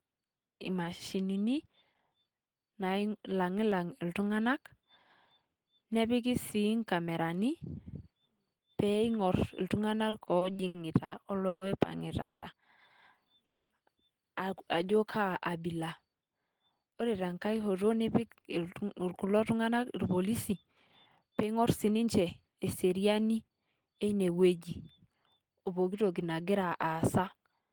imashinini nailang' lang' iltung'ana nepiki sii nkamerani pee ing'or iltung'a ojing'ita oloipang'ita ajo kaa abila . Ore tenkae hoto nipik kulo tung'ana irpolisi ping'or sii ninche eseriani ineweji oo pikin toki nagira aasa.